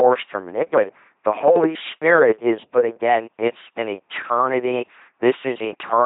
forced or manipulated. The Holy Spirit is, but again, it's an eternity. This is eternal